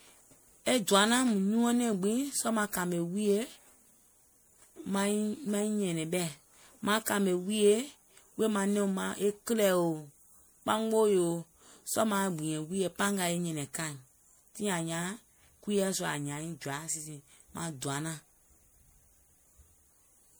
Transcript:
E doa nàŋ mùŋ nyuɔŋ nɛ̀ŋ gbiŋ sɔɔ̀ maŋ kàmè wùìyè maiŋ nyɛ̀nɛ̀ŋ ɓɛ̀, maŋ kàmè wùìyè wèè manɛ̀um màŋ, e kìlɛ̀o, kpamòo. sɔɔ̀ maaŋ gbìɛ̀ŋ wùìyè pangàà e nyɛ̀nɛ̀ŋ kàìŋ, tiŋ àŋ nyaaŋ kuiɛ̀ sùà nyààŋ dry season, maŋ doa nàŋ.